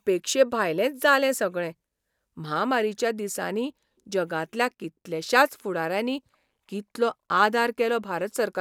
अपेक्षेभायलेंच जालें सगळें. म्हामारीच्या दिसांनी जगांतल्या कितलेशाच फुडाऱ्यांनी कितलो आदार केलो भारत